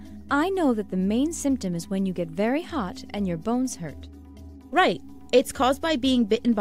I know that the main symptom is when you get very hot and your bones hurt. Right. It's caused by being bitten